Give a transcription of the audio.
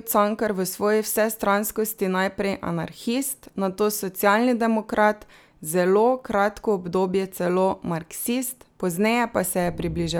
Cankar v svoji vsestranskosti najprej anarhist, nato socialni demokrat, zelo kratko obdobje celo marksist, pozneje pa se je približeval